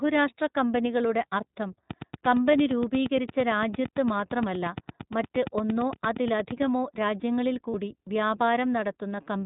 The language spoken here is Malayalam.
ബഹുരാഷ്ട്ര കമ്പനികളുടെ അർത്ഥം, കമ്പനി രൂപീകരിച്ച രാജ്യത്ത് മാത്രമല്ല മറ്റ് ഒന്നോ അതിലധികമോ രാജ്യങ്ങളിൽ കൂടി വ്യാപാരം നടത്തുന്ന